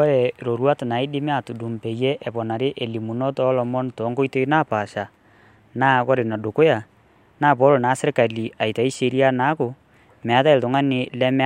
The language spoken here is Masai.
kore roruat naidimi atudung peyie eponari elimunot olomon tonkoitei napaasha naa kore nedukuya naa poolo naa sirkali aitai naaku meetae iltung'ani lemeeta